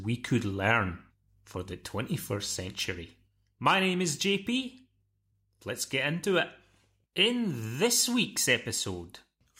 we could learn for the 21st century. My name is JP. Let's get into it. In this week's episode,